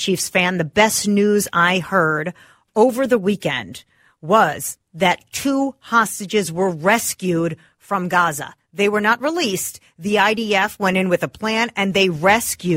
Chiefs fan, the best news I heard over the weekend was that two hostages were rescued from Gaza. They were not released. The IDF went in with a plan and they rescued